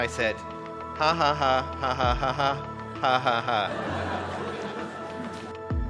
I said. Ha ha ha, ha ha ha ha, ha ha ha.